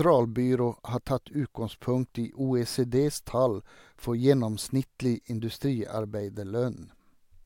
sentralbyrå har tatt utgangspunkt i OECDs tall for gjennomsnittlig industriarbeiderlønn.